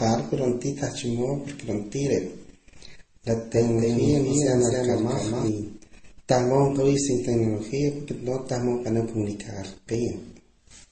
ja're' pero ro'na tii tah cha mood ron'a tii re' la tecnología demasiado na rikamaj y tah mood nqawii' sin tecnología porque sino tah modo nqab'anam comunicar qiib'.